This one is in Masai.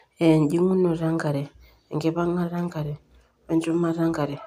aa ejing'unoto enkare, enkipang'ata enkare, we nchumata enkare .